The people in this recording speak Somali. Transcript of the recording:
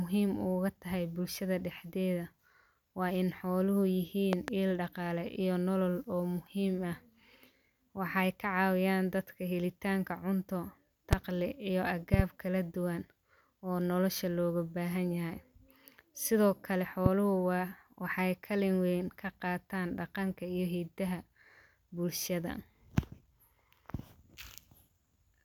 muhiim oga tahay bulshada dhaxdeeda waa in xooluhu yihiin il dhaqaale iyo nolo oo muhiim ah . Waxeey ka cawiyaan dadka helitaanka cunto, dakhli iyo agab kala duwan oo nolosha looga baahan yahay . Sidokale xoluhu waxeey kaalin weyn ka qataan dhaqanka iyo hiddaha bulshada .